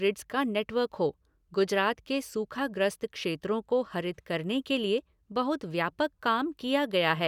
grids का network हो, गुजरात के सूखाग्रस्त क्षेत्रों को हरित करने के लिए बहुत व्यापक काम किया गया